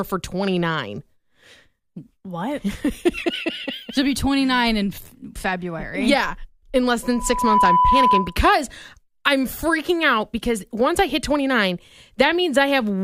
for 29. What? so be 29 in f- February. Yeah. In less than six months, I'm panicking because I'm freaking out because once I hit 29, that means I have